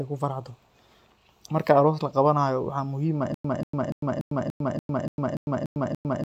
ku faraxdo. Marka aroos la qabanayo, waxaa muhiim ah in